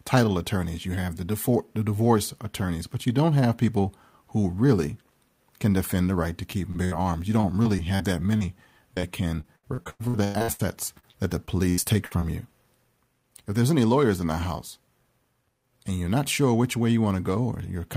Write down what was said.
title attorneys, you have the, defor- the divorce attorneys, but you don't have people who really can defend the right to keep and bear arms. You don't really have that many that can recover the assets that the police take from you. If there's any lawyers in the house and you're not sure which way you want to go, or you're